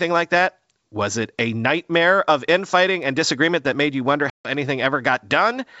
like that? Was it a nightmare of infighting and disagreement that made you wonder anything ever got done?